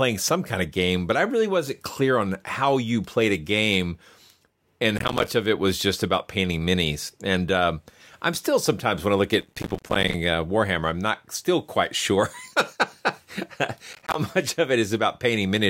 playing some kind of game, but I really wasn't clear on how you played a game and how much of it was just about painting minis. And um, I'm still sometimes when I look at people playing uh, Warhammer, I'm not still quite sure how much of it is about painting